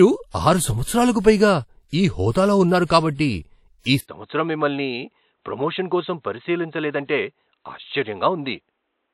ఆరు సంవత్సరాలకు పైగా ఈ హోదాలో ఉన్నారు కాబట్టి ఈ సంవత్సరం మిమ్మల్ని ప్రమోషన్ కోసం పరిశీలించ లేదంటే ఆశ్చర్యంగా ఉంది.